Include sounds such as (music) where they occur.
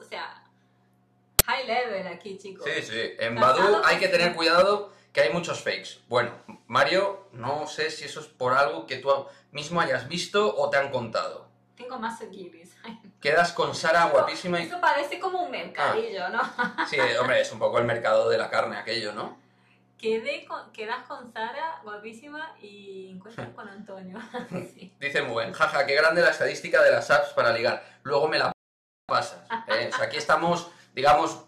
O sea high level aquí, chicos. Sí, sí. En Badu hay que tener cuidado que hay muchos fakes. Bueno, Mario, no sé si eso es por algo que tú mismo hayas visto o te han contado. Tengo más seguidores. (laughs) Quedas con Sara guapísima y... Eso parece como un mercadillo, ah. ¿no? (laughs) sí, hombre, es un poco el mercado de la carne aquello, ¿no? Quedé quedas con Sara, guapísima, y encuentras con Antonio. (laughs) sí. Dice muy bien, jaja, qué grande la estadística de las apps para ligar. Luego me la pasas. ¿eh? O aquí estamos digamos,